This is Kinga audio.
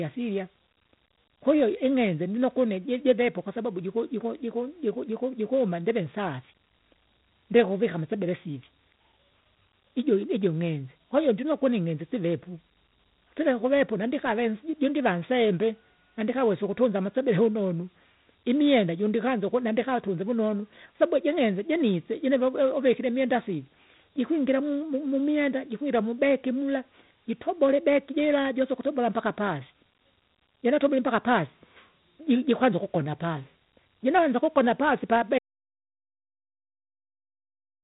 sirya, kwahiyo ing'enze ndinokwa une ji- jivepo kwasababu jiku- jiku- jiku- jiku- jiku- jikuma ndive safi. Ndikuvika amasebele sivya ijo- ijo nge'enze, kwahiyo ndinokwa une ing'enze sivepu, sileka ukuvepu nandikave nsi jundiva nsembe nandikawesa ukutunza amasebele hunonu. Imwenda jundikanza ukuna ndikatunza vunonu, sabu ijinenze jinize jinevo uvikire imwenda sivi, jikwingira mu- mumwenda jikwingira mubegi mula, jitobole ibeki jira, josa ukutobola mpaka pasi. Jinatobwile mpaka pasi, ji- jikwanza ukugona pala. Jinanzaukugona pasi pabegi